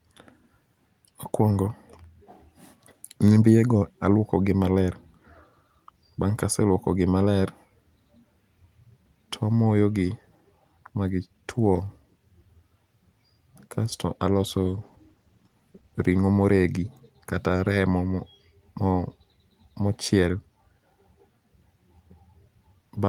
Mokuongo nyimbiego aluokogi maler, bang' kaseluokogi maler to amoyogi magituo. Kasto aloso rimo moregi kata remo mochiel.